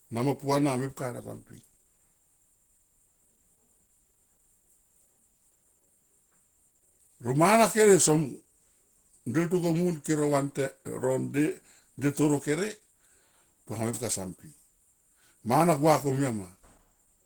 namo puana mepka na san pi, ro mana kere son deltu komun kero vantem ro nde toro kere puanga mepka sonpi mana gua komia ma